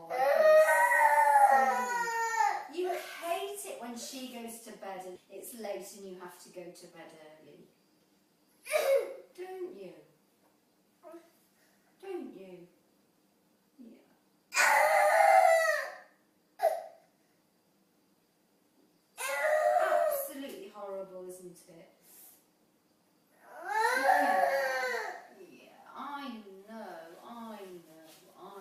oh, you hate it when she goes to bed and it's late and you have to go to bed early. Don't you? Don't you? Yeah. Absolutely horrible, isn't it?